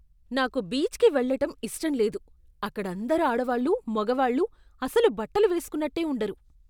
నాకు బీచ్కి వెళ్ళటం ఇష్టం లేదు. అక్కడందరు ఆడవాళ్ళూ, మగవాళ్ళూ అసలు బట్టలు వేస్కున్నట్టే ఉండరు.